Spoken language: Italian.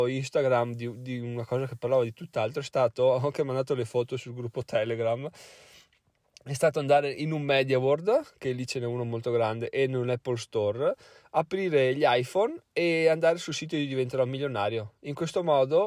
Instagram di, di una cosa che parlava di tutt'altro è stato, ho anche mandato le foto sul gruppo Telegram è stato andare in un Media World, che lì ce n'è uno molto grande, e in un Apple Store, aprire gli iPhone e andare sul sito di Diventerò Milionario. In questo modo